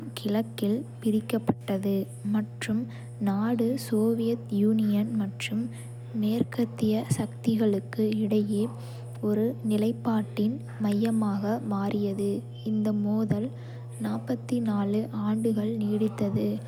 கிழக்கில் பிரிக்கப்பட்டது, மற்றும் நாடு சோவியத் யூனியன் மற்றும் மேற்கத்திய சக்திகளுக்கு இடையே ஒரு நிலைப்பாட்டின் மையமாக மாறியது. இந்த மோதல், ஆண்டுகள் நீடித்தது,